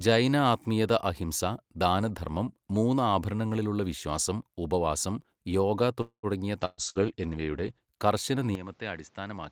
ജൈന ആത്മീയത അഹിംസ, ദാനധർമ്മം, മൂന്ന് ആഭരണങ്ങളിലുള്ള വിശ്വാസം, ഉപവാസം, യോഗ തുടങ്ങിയ തപസ്സുകൾ എന്നിവയുടെ കർശന നിയമത്തെ അടിസ്ഥാനമാക്കിയുള്ളതാണ്.